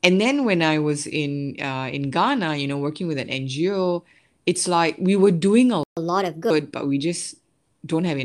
And then when I was in uh, in Ghana, you know, working with an NGO, it's like we were doing a lot of good, but we just don't have